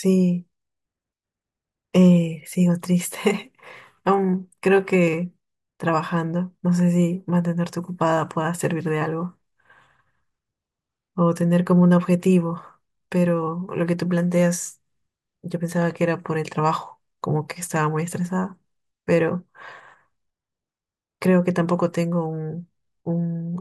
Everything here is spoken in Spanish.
sí, eh, sigo triste. Aún creo que trabajando, no sé si mantenerte ocupada pueda servir de algo o tener como un objetivo, pero lo que tú planteas, yo pensaba que era por el trabajo, como que estaba muy estresada, pero... creo que tampoco tengo un, un